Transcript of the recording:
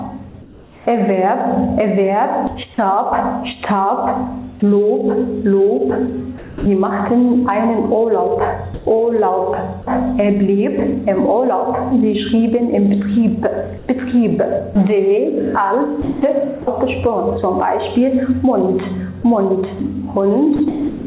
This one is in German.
Erwerb, Erwerb, Stab, Stab, Lob, Lob. Sie machten einen Urlaub, Urlaub. Er blieb im Urlaub. Sie schrieben im Betrieb, Betrieb. D als T ausgesprochen. Zum Beispiel Mund, Mund, Hund,